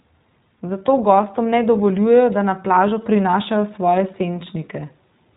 Zato gostom ne dovoljujejo, da na plažo prinašajo svoje senčnike.